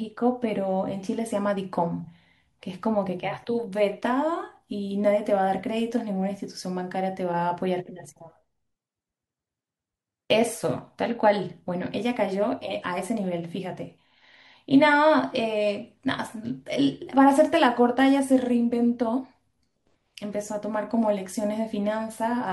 México, pero en Chile se llama DICOM, que es como que quedas tú vetada y nadie te va a dar créditos, ninguna institución bancaria te va a apoyar financieramente. Eso, tal cual. Bueno, ella cayó, eh, a ese nivel, fíjate. Y nada, eh, nada, el- para hacerte la corta, ella se reinventó, empezó a tomar como lecciones de finanzas,